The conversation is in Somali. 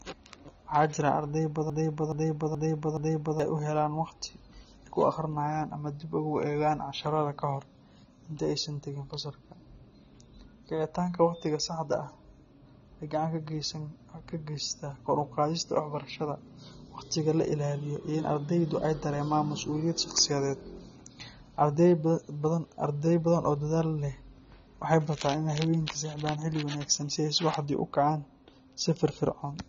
Waxaa jira ardey badan ay u helaan waqti ay ku akhriyaan ama dib ugu eegaan casharrada kahor inta aysan tagin fasalka. Kicitaanka waqtiga saxda ah waxay gacan ka geysataa kor u qaadista waxbarashada, waqtiga la ilaaliyo, iyo in ardeydu ay dareemaan masuuliyad shaqsiyadeed. Ardey badan oo dadaal badan leh waxay bartaan inay habeenkii seexdaan xilli wanaagsan si ay subaxii u kacaan si firfircoon.